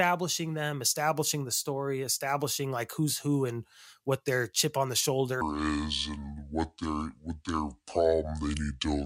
establishing them establishing the story establishing like who's who and what their chip on the shoulder is and what their what their problem they need to